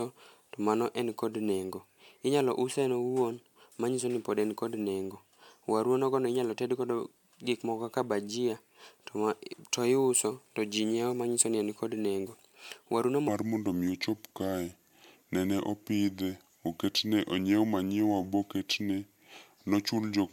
to mano en kod nengo. Inyalo use en owuon manyiso ni pod en kod nengo. Waru onogono inyalo ted godo gikmoko kaka bajia to iuso, to ji nyieo manyiso ni en kod nengo. Waruno mar mondo omi ochop kae, nene opidhe onyiew manyiwa boketne, nochul